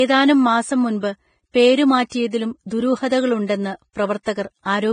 ഏതാനും മാസം മുൻപ് പേരുമാറ്റിയതിലും ദുരൂഹതകളുണ്ടെന്നു പ്രവർത്തകർ